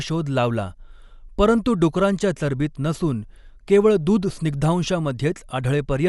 शोध लावला, परंतु डुकरांच्या चरबीत नसून केवळ दूध स्निग्धांशामध्येच आढळेपर्यंत